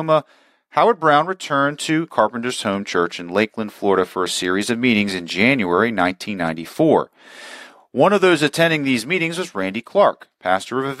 Howard-Browne returned to Carpenter's home church in Lakeland, Florida for a series of meetings in January 1994. One of those attending these meetings was Randy Clark, pastor of a